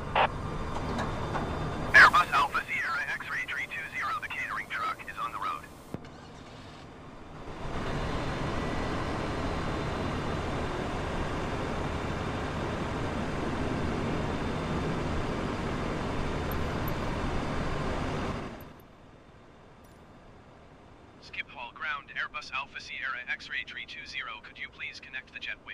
Airbus Schiphol ground, Airbus Alpha Sierra X-Ray 320, could you please connect the jetway